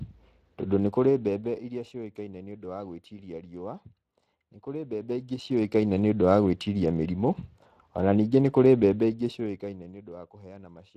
tondũ nĩ kũrĩ mbembe iria cĩũĩkaine nĩũndũ wa gwĩtiria riũa, nĩ kũrĩ mbembe ingĩ ciũĩkaine nĩ ũndũ wa gwĩtiria mĩrimũ, o na ningĩ nĩ kũrĩ mbembe ingĩ ciũĩkaine nĩũndũ wa kũheana maciaro